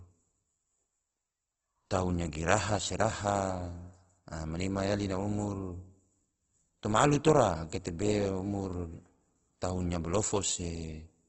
tahun nyagi raha se raha, manima yali umur toma alu tora gatebe umur tahun nyabalofo se